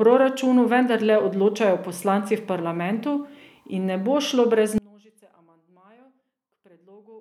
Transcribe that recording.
proračunu vendarle odločajo poslanci v parlamentu in ne bo šlo brez množice amandmajev k predlogu